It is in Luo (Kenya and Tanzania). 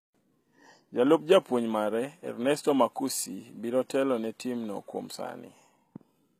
Jalup japuonj mare Ernesto Marcucci biro telo ni tim no kuom sani